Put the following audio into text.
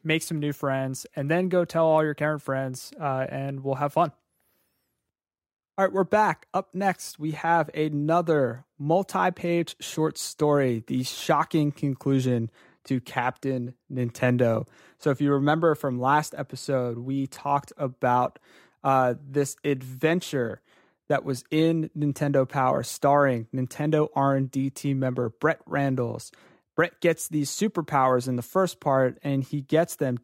make some new friends, and then go tell all your current friends, uh, and we'll have fun. All right, we're back. Up next, we have another multi page short story, the shocking conclusion to Captain Nintendo. So, if you remember from last episode, we talked about uh, this adventure that was in Nintendo Power, starring Nintendo R&D team member Brett Randalls. Brett gets these superpowers in the first part, and he gets them